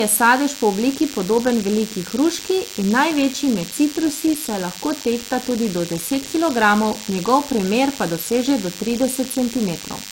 je sadež po obliki podoben veliki hruški in največji med citrusi, saj lahko tehta tudi do deset kilogramov, njegov premer pa doseže do trideset centimetrov.